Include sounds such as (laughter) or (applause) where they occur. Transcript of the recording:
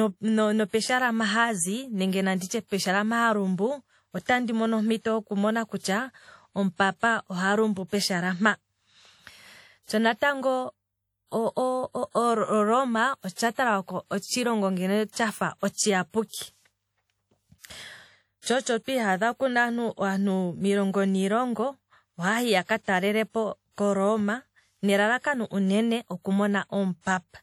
no- no peshala mpa hazi, nenge nanditye peshala mpa halumbu, otandi mono ompito kutya omupapa oha lumbu peshala mpa, tsho natango (hesitation) oroma, otsha talwako tshafa ngeno otshilongo otshiyapuki, tsho tsho twiiha dha kuna aantu iilongo niilongo hahi koroma yaka ta lelepo omupapa.